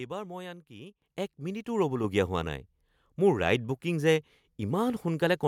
এইবাৰ মই আনকি এক মিনিটো ৰ'বলগীয়া হোৱা নাই। মোৰ ৰাইড বুকিং যে ইমান সোনকালে